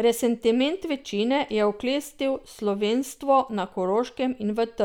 Resentiment večine je oklestil slovenstvo na Koroškem in v